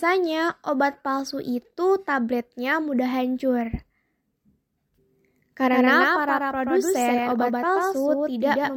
biasanya obat palsu itu tabletnya mudah hancur. Karena para produsen obat palsu tidak